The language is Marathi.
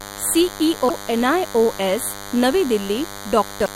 CEO NIOS Navi Delhi doctor.